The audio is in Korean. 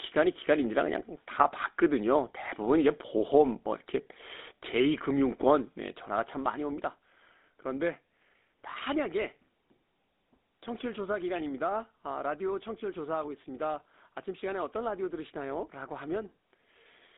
기간이 기간인지라 그냥 다 받거든요. 대부분 이제 보험, 뭐 이렇게 제2금융권, 네, 전화가 참 많이 옵니다. 그런데 만약에 청취율 조사 기간입니다. 아, 라디오 청취율 조사하고 있습니다. 아침 시간에 어떤 라디오 들으시나요? 라고 하면